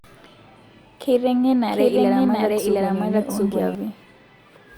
Keitengenare ilaramatak sokonini onkiapi